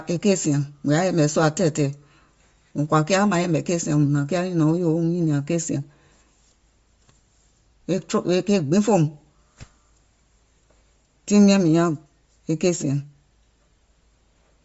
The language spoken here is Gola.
e keì sìȧŋ, mùŋ yaà yɛ̀ɛ̀mɛ̀ tɛ̀ɛ̀tɛ̀ɛ̀, mùŋ kɔ̀à kià maŋ yɛ̀mɛ̀ keì sìȧŋ, mùŋ hnàŋ kiȧ wo nyùnɔ̀ɔŋ yòo woum nyìnìȧŋ keì sìȧŋ e keì gbiŋ fòùm, tiŋ miȧŋ mìŋ nyaaŋ keì sìȧŋ.